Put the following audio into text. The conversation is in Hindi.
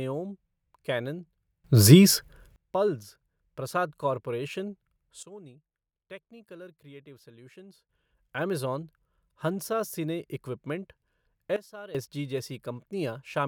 सिनेओम, Canon, Zeiss, Pulz, Prasad corporation, Sony, Technicolor creative solutions, Amazon, Hansa cine equipment, SRSG जैसी कंपनियां